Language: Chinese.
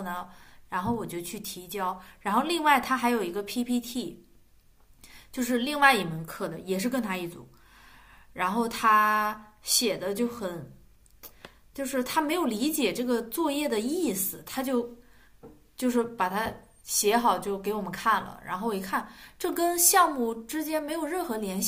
呢，然后我就去提交，然后另外他还有一个 PPT，就是另外一门课的，也是跟他一组，然后他写的就很，就是他没有理解这个作业的意思，他就就是把它写好就给我们看了，然后我一看，这跟项目之间没有任何联